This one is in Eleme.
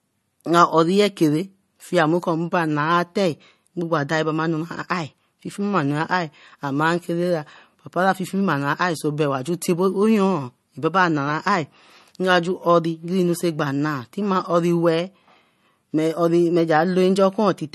nga oriye kere fiemu ko mba naatei mbuba efi ahy, mama kele ra efima ahy wa ju tabo ooyoo baba nara ahy nga ju ori gurenu egba nna, mma ori weeh mai jai lori nja okun tite,